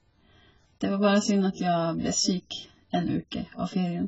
Det var bare synd at jeg ble syk en uke av ferien.